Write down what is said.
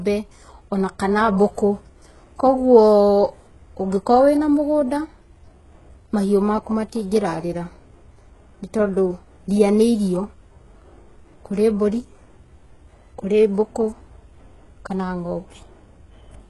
ona kana mbũkũ, koguo ũngĩkorwo wĩna mũgũnda, mahiũ maku matingĩrarĩra, nĩ tondũ ria nĩ irio, kũrĩ mbũri, kũrĩ mbũkũ, kana ng'ombe.